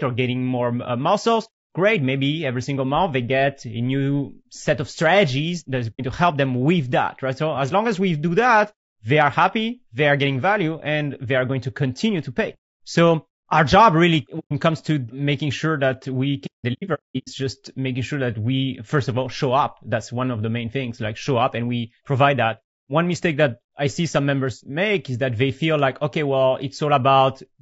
or getting more uh, muscles great, maybe every single month they get a new set of strategies that is going to help them with that, right? So as long as we do that, they are happy, they are getting value, and they are going to continue to pay. So our job really when it comes to making sure that we can deliver is just making sure that we first of all show up that's one of the main things like show up and we provide that one mistake that i see some members make is that they feel like okay well it's all about